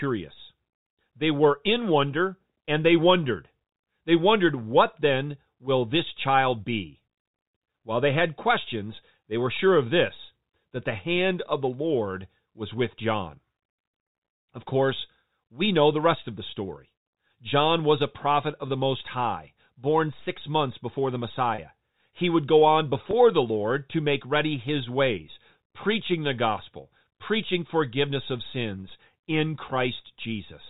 curious. They were in wonder and they wondered. They wondered, what then will this child be? While they had questions, they were sure of this that the hand of the Lord was with John. Of course, we know the rest of the story. John was a prophet of the Most High, born six months before the Messiah. He would go on before the Lord to make ready his ways, preaching the gospel, preaching forgiveness of sins in Christ Jesus.